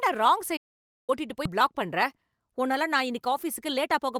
ஏன்டா ராங் சைட்ல ஓட்டிட்டுப் போய் பிளாக் பண்ற? உன்னால நான் இன்னிக்கு ஆஃபீசுக்கு லேட்டா போகப்